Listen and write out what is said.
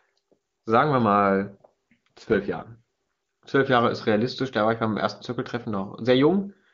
sagen wir mal, zwölf Jahren. Zwölf Jahre ist realistisch, da war ich beim ersten Zirkeltreffen noch sehr jung.